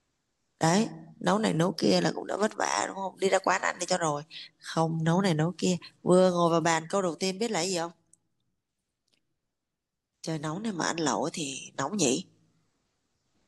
đấy nấu này nấu kia là cũng đã vất vả đúng không đi ra quán ăn đi cho rồi không nấu này nấu kia vừa ngồi vào bàn câu đầu tiên biết là gì không trời nóng này mà ăn lẩu thì nóng nhỉ